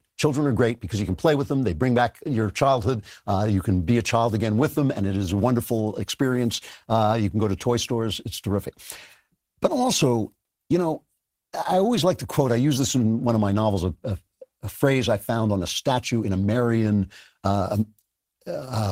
Children are great because you can play with them. They bring back your childhood. Uh, you can be a child again with them, and it is a wonderful experience. Uh, you can go to toy stores. It's terrific. But also, you know, I always like to quote, I use this in one of my novels, a, a, a phrase I found on a statue in a Marian uh, um, um